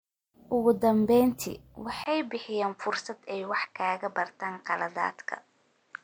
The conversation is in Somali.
Ugu dambeyntii, waxay bixiyaan fursad ay wax kaga bartaan khaladaadka.